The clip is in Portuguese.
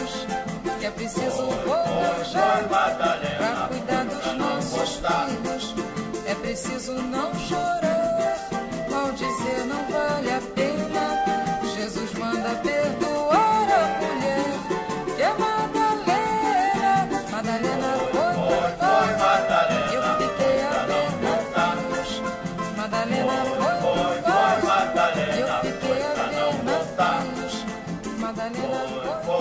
Que é preciso voltar não chorar. Maldizer não vale a pena. Jesus manda perdoar a mulher que é Madalena. Madalena foi, foi, Madalena. Eu fiquei a não apenas. Madalena foi, foi, Madalena. Eu fiquei a apenas. Madalena foi,